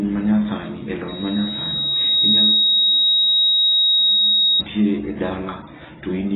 manyasani, e lony manyasani, inyalo oro ne ng'at ang'at kata ng'ato mantie edala to in